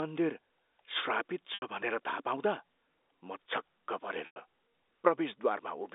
मन्दिरको श्रापित छ भनेर थाह पाउँदा म छक्क परेर प्रवेशद्वारमा